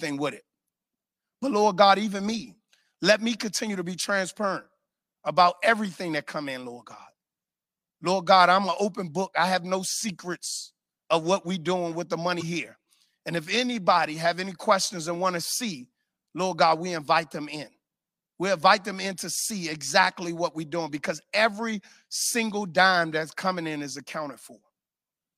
with it. But Lord God, even me, let me continue to be transparent about everything that come in, Lord God. Lord God, I'm an open book. I have no secrets of what we doing with the money here. And if anybody have any questions and want to see, Lord God, we invite them in. We invite them in to see exactly what we're doing because every single dime that's coming in is accounted for.